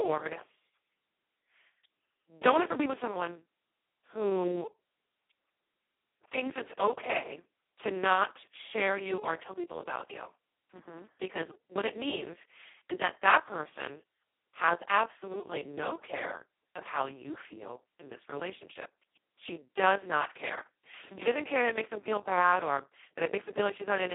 board, don't ever be with someone who thinks it's okay to not share you or tell people about you. Mm-hmm. Because what it means is that that person has absolutely no care of how you feel in this relationship. She does not care. Mm-hmm. She doesn't care that it makes him feel bad or that it makes him feel like she's not into